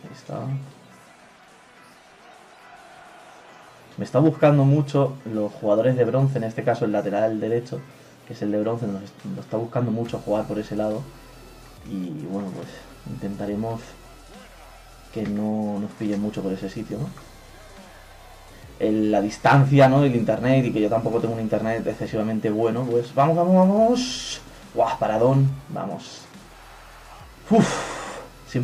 está. Me está buscando mucho los jugadores de bronce, en este caso el lateral derecho, que es el de bronce, nos está buscando mucho jugar por ese lado. Y bueno, pues intentaremos que no nos pillen mucho por ese sitio, ¿no? la distancia, ¿no? El internet y que yo tampoco tengo un internet excesivamente bueno, pues vamos, vamos, vamos. Guau, paradón, vamos. Uf, siempre